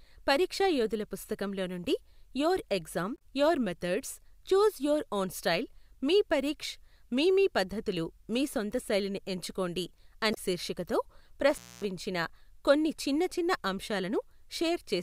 పరీక్షా యోధుల పుస్తకంలో నుండి your exam, your methods choose your own style, మీ పరీక్ష్, మీ మీ పద్ధతులు మీ సొంత శైలిని ఎంచుకోండి అనే శీర్షికతో ప్రస్తావించిన కొన్ని చిన్న చిన్న అంశాలను షేర్